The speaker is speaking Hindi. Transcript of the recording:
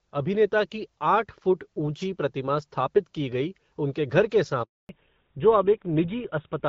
अभिनेता की आठ फुट ऊँची प्रतिमा स्थापित की गई उनके घर के सामने, जो अब एक निजी अस्पताल